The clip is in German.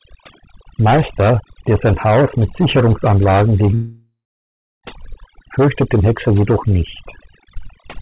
Meister, der sein Haus mit Sicherungsanlagen gegen fürchtet den Hexer jedoch nicht.